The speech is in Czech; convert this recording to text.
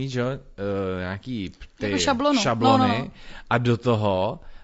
mít, že, uh, nějaký ty jako šablonu. šablony no, no, no. a do toho